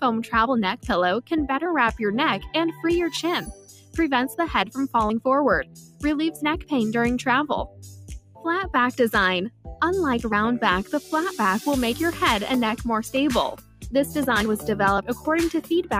Foam Travel Neck Pillow can better wrap your neck and free your chin. Prevents the head from falling forward, relieves neck pain during travel. Flat back design. Unlike round back, the flat back will make your head and neck more stable. This design was developed according to feedback